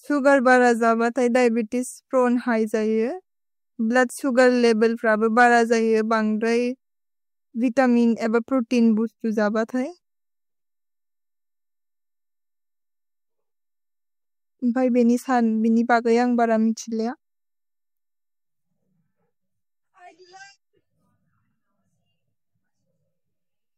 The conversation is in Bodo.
सुगर् बर्र जबतै। दिअबेतेस् प्रोने है जै यु। भ्लूद् सुगर् लेवेल् बर्र जै यु। वितमिन् एब प्रोतेइन् बुस्तु जबतै। भ्है बेनि सन्। भेनि पक युन्ग् बर्र मिछिलेअ।